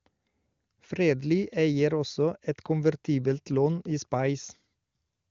Fredly eier også et konvertibelt lån i SPICE.